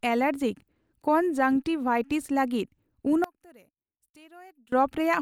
allergic conjunctivitis ᱞᱟᱹᱜᱤᱫ ᱩᱱᱚᱠᱛᱮ ᱨᱮ ᱥᱴᱮᱨᱭᱮᱰ ᱰᱨᱚᱯ ᱨᱮᱭᱟᱜ